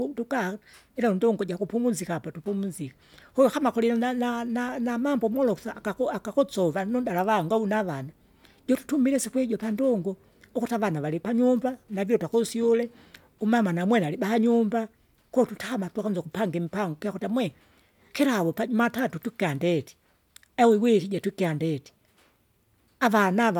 tuka, ila undungu jakumuzika apo tupumuzike. Kuwe kama kuli na- na- na- namambo molosa akaku akaku kusova nundala avangu au navana, jututumile isipu ijo pandungu, ukuti avana valipanyumba, navyuta kusyule, umama namwene alibahanyumba, koo tutama tukanza ukupanga imipango igyakuta mwe, kilavu pajumatatu tukandeti, au wirije tukyandeti, avana ava